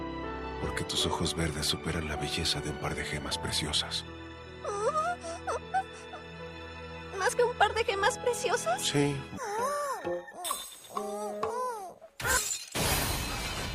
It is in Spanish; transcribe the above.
porque tus ojos verdes superan la belleza de un par de gemas preciosas. ¿Más que un par de gemas preciosas? Sí.